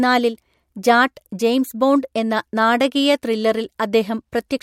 Jat James Bond എന്ന നാടകീയ ത്രില്ലറിൽ അദ്ദേഹം